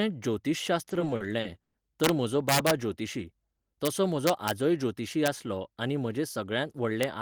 ज्योतीशशास्त्र म्हणलें, तर म्हजो बाबा ज्योतिशी. तसो म्हजो आजोय ज्योतिशी आसलो आनी म्हजें सगळ्यांत व्हडलें